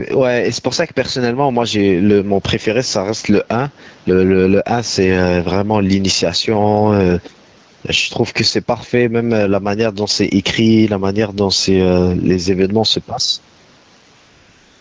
ouais, et c'est pour ça que personnellement, moi, j'ai le, mon préféré, ça reste le 1. Le, le, le 1, c'est euh, vraiment l'initiation. euh, Je trouve que c'est parfait, même euh, la manière dont c'est écrit, la manière dont c'est, euh, les événements se passent.